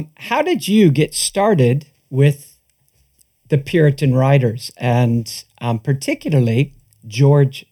how did you get started with the Puritan writers, and um, particularly George